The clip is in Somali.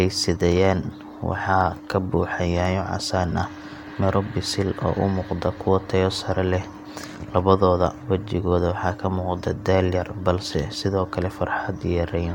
ay sidayaan waxaa ka buuxa yaanyo casaan ah, midho bisil oo u muuqda kuwo tayo sare leh. Labadooda wejigooda waxaa ka muuqda daal yar, balse sidoo kale farxad iyo rayn-rayn